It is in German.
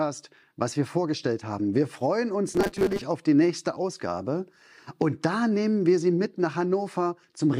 was wir vorgestellt haben. Wir freuen uns natürlich auf die nächste Ausgabe und da nehmen wir Sie mit nach Hannover zum